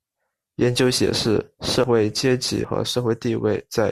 研究显示社会阶级和社会地位在